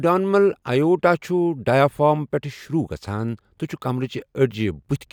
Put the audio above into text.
abdominal اَیوٹا چھُ diaphragm پؠٹھ شۆروٗع گَژھان تہٕ چھُ کَمرٕچ أڈجہٕ بٔتھ